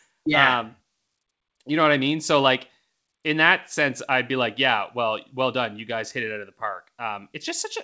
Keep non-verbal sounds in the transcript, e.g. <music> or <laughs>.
<laughs> yeah. Um, you know what I mean? So like in that sense, I'd be like, yeah, well, well done. You guys hit it out of the park. Um, it's just such a